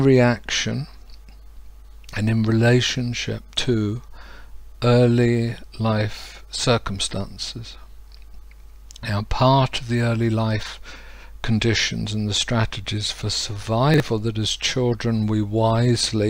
reaction and in relationship to early life circumstances. Now, part of the early life conditions and the strategies for survival that as children we wisely